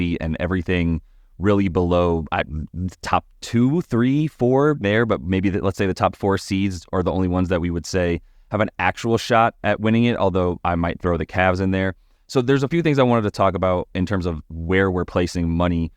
and everything really below top two, three, four. there, but maybe the, let's say the top four seeds are the only ones that we would say have an actual shot at winning it, although I might throw the Cavs in there. So there's a few things I wanted to talk about in terms of where we're placing money,